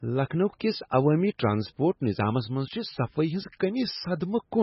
لکھنؤ کس عوٲمی ٹرانسپورٹ نِضامس منٛز چھ صفائی ہنٛز کٔمی صدمہٕ كُن